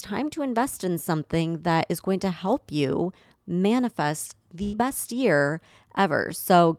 time to invest in something that is going to help you manifest the best year ever. So